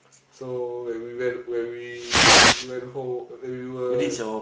so when we went when we went home when we were